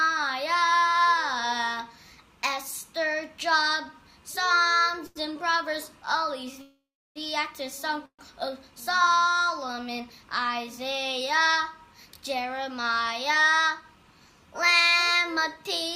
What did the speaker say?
Nehemiah, Esther, Job, Psalm and brothers, always the actor, Song of Solomon, Isaiah, Jeremiah, Lamentations,